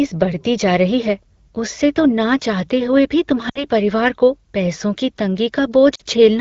बढ़ती जा रही है उससे तो ना चाहते हुए भी तुम्हारे परिवार को पैसों की तंगी का बोझ झेलना